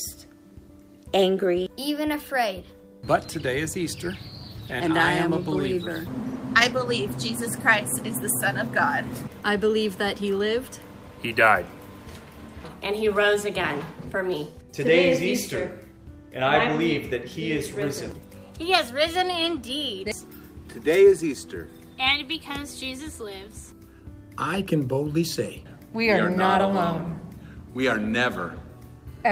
angry, even afraid. But today is Easter, and, and I, I, am, am a believer. believer. I believe Jesus Christ is the Son of God. I believe that He lived, He died, and He rose again for me. Today, today is Easter, and I, believe that He, he is risen. risen. He has risen indeed. Today is Easter, and because Jesus lives, I can boldly say, we, we are, not, not alone. We are never,